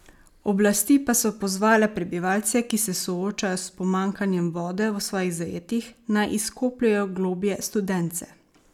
Oblasti pa so pozvale prebivalce, ki se soočajo s pomanjkanjem vode v svojih zajetjih, naj izkopljejo globlje studence.